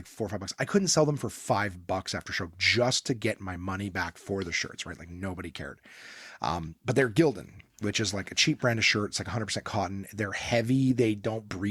like four or five bucks. I couldn't sell them for five bucks after show just to get my money back for the shirts, right? Like nobody cared. Um, but they're Gildan which is like a cheap brand of shirt. It's like 100% cotton. They're heavy. They don't breathe